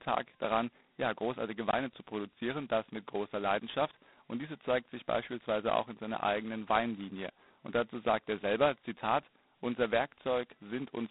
Tag daran, ja, großartige Weine zu produzieren, das mit großer Leidenschaft und diese zeigt sich beispielsweise auch in seiner eigenen Weinlinie. Und dazu sagt er selber, Zitat, unser Werkzeug sind unsere